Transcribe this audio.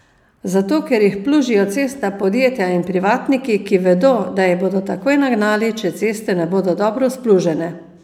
Zato ker jih plužijo cestna podjetja in privatniki, ki vedo, da jih bodo takoj nagnali, če ceste ne bodo dobro splužene.